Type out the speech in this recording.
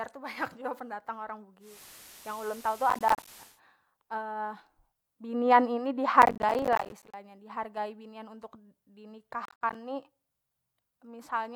tu banyak jua pendatang orang bugis yang ulun tau tu ada binian ini dihargai lah istilahnya dihargai binian untuk dinikahkan ni misalnya